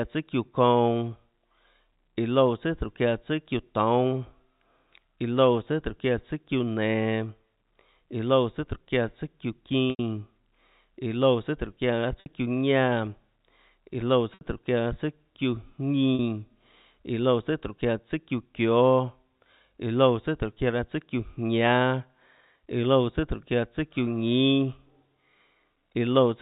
tsùâ çiúã kounã. iã loúã tsùà tróhå çiáã tsùâ çiúã toúnâ. iã loúã tsùà tróhå çiáã tsùâ çiúã nenå. iã loúã tsùà tróhå çiáã tsùâ çiúã çínã, iã loúã tsùàtróhå çiáã tsùâ çiúã ñánã. iã loúã tsùà tróhå çiáã tsùâ çiúã jñínã. iã loúã tsùà tróhå çiáã tsùâ çiúã çióâ. iã loúã tsùà tróhå çiáã raâ tsùâ çiúãjñánâ, iã loúã tsùàtróhå çiáã tsùâ ñínâ. iã loúã tsùà